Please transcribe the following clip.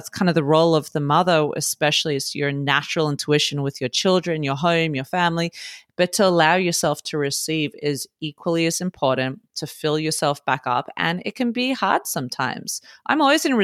kind of the role of the mother, especially as your natural intuition with your children, your home, your family. But to allow yourself to receive is equally as important to fill yourself back up. And it can be hard sometimes. I'm always in